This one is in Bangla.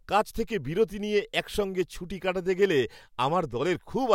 কাজ থেকে বিরতি নিয়ে একসঙ্গে ছুটি কাটাতে গেলে আমার দলের খুব